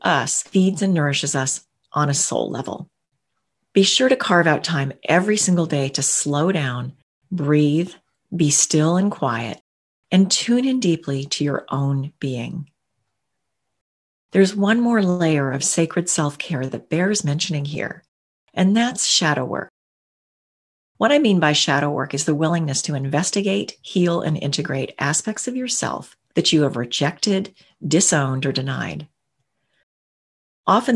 us feeds and nourishes us on a soul level. Be sure to carve out time every single day to slow down, breathe, be still and quiet and tune in deeply to your own being. There's one more layer of sacred self care that bears mentioning here, and that's shadow work. What I mean by shadow work is the willingness to investigate, heal, and integrate aspects of yourself that you have rejected, disowned, or denied. Often,